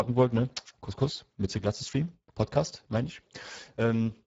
wollt. Ne? Kuss, Kuss, Mütze, Glatze Stream. Podcast, meine ich. Ähm,